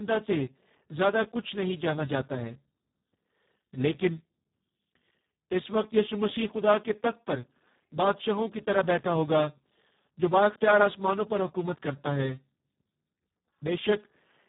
سے زیادہ کچھ نہیں جانا جاتا ہے لیکن اس وقت یسو مسیح خدا کے تخت پر بادشاہوں کی طرح بیٹھا ہوگا جو با اختیار آسمانوں پر حکومت کرتا ہے بے شک